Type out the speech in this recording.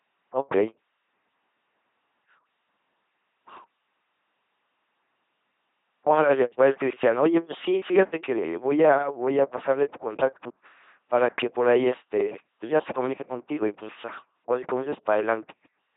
ok. Órale, pues, Cristian. Oye, pues sí, fíjate que voy a, voy a pasarle tu contacto para que por ahí este, pues ya se comunique contigo y pues ah, ahora sí como dices, para adelante,